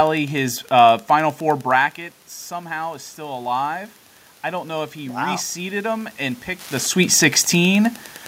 his uh, Final Four bracket, somehow is still alive. I don't know if he wow. reseeded him and picked the Sweet 16,